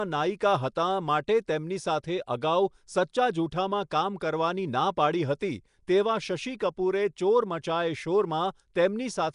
નાયિકા' હતાં માટે તેમની સાથે અગાઉ 'સચ્ચા જુઠા' માં કામ કરવાની ના પાડી હતી તેવા શશિ કપૂરે 'ચોર મચાયે શોર' માં તેમની સાથે